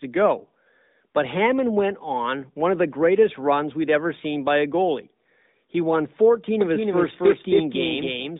to go. But Hammond went on one of the greatest runs we'd ever seen by a goalie. He won 14 of his first 15 games,